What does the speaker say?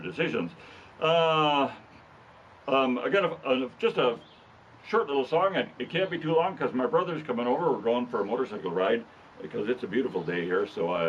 decisions. Um, I got a, a, just a short little song. It can't be too long because my brother's coming over. We're going for a motorcycle ride because it's a beautiful day here. So I,